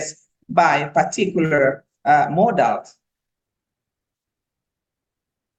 by a particular uh,